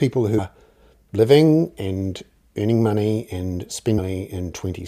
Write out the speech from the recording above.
people who are living and earning money and spending money in